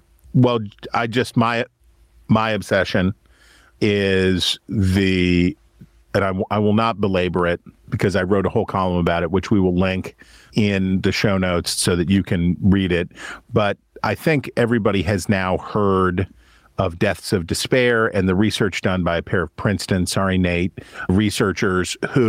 Well, I just, my, my obsession is the, and I, w- I will not belabor it because I wrote a whole column about it, which we will link in the show notes so that you can read it. But I think everybody has now heard of deaths of despair and the research done by a pair of Princeton, sorry, Nate, researchers